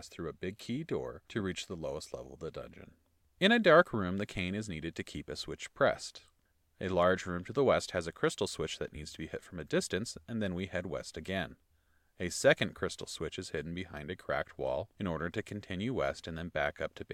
through a big key door to reach the lowest level of the dungeon. In a dark room, the cane is needed to keep a switch pressed. A large room to the west has a crystal switch that needs to be hit from a distance, and then we head west again. A second crystal switch is hidden behind a cracked wall in order to continue west and then back up to